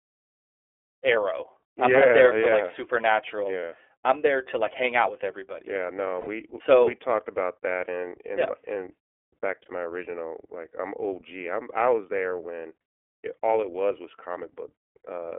Arrow. I'm yeah, not there for yeah. like supernatural. Yeah. I'm there to like hang out with everybody. Yeah, no, we so we talked about that and and yeah. and back to my original like I'm OG. I'm I was there when it, all it was was comic book uh